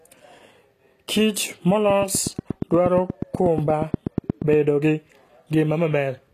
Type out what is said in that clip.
Kich molos dwaro kumba bedo gi ngima maber.